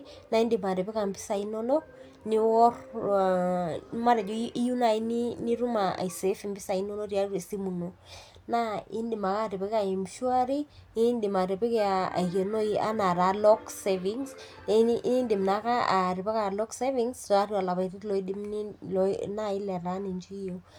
na indik atpika mpisai ino matejo iyieu nipik ai save ropiyani inonok na indim ake atipika mshwari eyioloi anaa lock savings anaa lapatin nai liyieu,